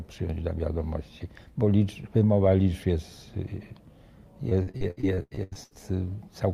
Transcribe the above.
przyjąć do wiadomości, bo licz, wymowa liczb jest, jest, jest, jest